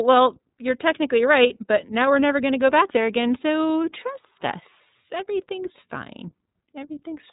well, you're technically right, but now we're never going to go back there again, so trust us everything's fine. Everything's